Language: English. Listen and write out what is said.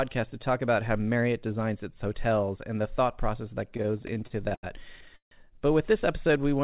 podcast to talk about how Marriott designs its hotels and the thought process that goes into that. But with this episode, we